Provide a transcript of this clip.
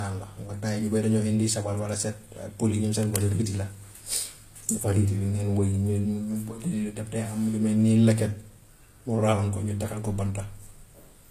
la, xam nga temps yii ñu bari dañoo indi sabar walla set pël yi ñoom seen bos riiti la, defar riiti bi ngeen woy ñu ñu ñun pël yi daf dee am lu mel ni leket mu raam ko ñu defal ko banta